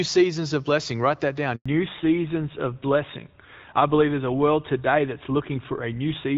seasons of blessing. Write that down. New seasons of blessing. I believe there's a world today that's looking for a new season